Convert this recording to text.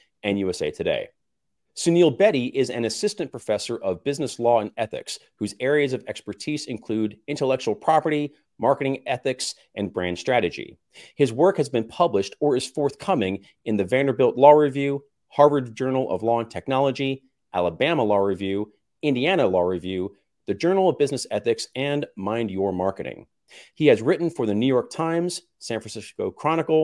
and USA Today. Suneal Bedi is an assistant professor of business law and ethics, whose areas of expertise include intellectual property, marketing ethics, and brand strategy. His work has been published or is forthcoming in the Vanderbilt Law Review, Harvard Journal of Law and Technology, Alabama Law Review, Indiana Law Review, the Journal of Business Ethics, and Mind Your Marketing. He has written for the New York Times, San Francisco Chronicle,